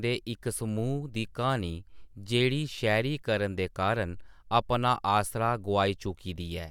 दे इक समूह् दी क्हानी जेह्‌ड़ी शैह्‌‌‌रीकरण दे कारण अपना आसरा गोआई चुकी दी ऐ।